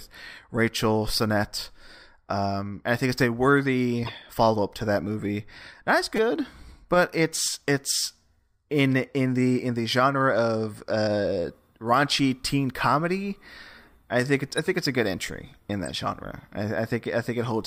Rachel Sennott. Um, I think it's a worthy follow up to that movie. That's good, but it's it's in in the in the genre of uh, raunchy teen comedy. I think it's I think it's a good entry in that genre. I, I think I think it holds